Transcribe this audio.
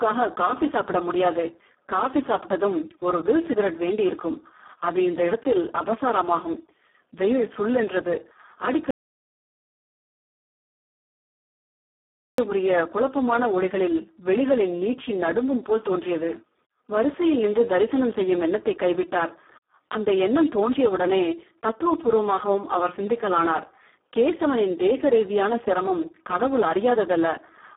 coffee சாப்பிட முடியாது coffee சாப்பிட்டதும் ஒரு வில் சிகரெட் வேண்டி இருக்கும் அது இந்த இடத்தில் அபசாரமாகும் வெயில் சுல்லென்றது அடிக்கடி உரிய குழப்பமான ஒளிகளில் வெளிகளின் நீட்சி நடுங்கும் போல் தோன்றியது வரிசையில் நின்று தரிசனம் செய்யும் எண்ணத்தை கைவிட்டார் அந்த எண்ணம் தோன்றியவுடனே தத்துவபூர்வமாகவும் அவர் சிந்திக்கலானார் கேசவனின் தேக ரீதியான சிரமம் கடவுள் அறியாததல்ல